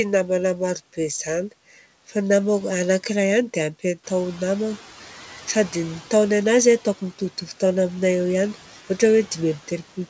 namana maro be izany. Fa ny namako anakiray dia ampy atao namana. Sady ny taona anazy a, ataoko mitovitovy taona amina eo ihany, ohatra hoe dimy ambin-telopolo